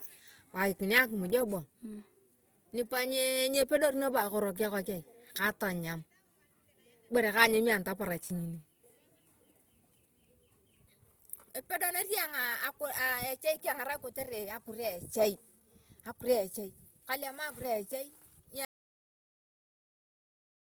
akimuj ebong eyepedori nabo akhoro kekok aiii kotonyam ibere kong anyami nying nataparach ngesi ngini. Epodonori echei keengarak keteree akhoro a echei kakma ayong akure a